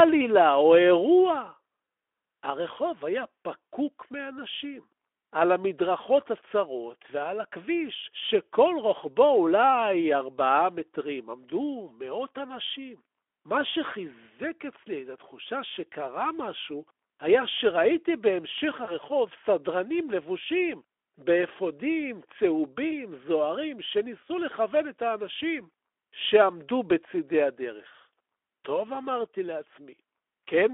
חלילה או אירוע. הרחוב היה פקוק מאנשים. על המדרכות הצרות ועל הכביש, שכל רוחבו אולי ארבעה מטרים, עמדו מאות אנשים. מה שחיזק אצלי את התחושה שקרה משהו, היה שראיתי בהמשך הרחוב סדרנים לבושים באפודים צהובים, זוהרים, שניסו לכוון את האנשים שעמדו בצידי הדרך. טוב, אמרתי לעצמי, כן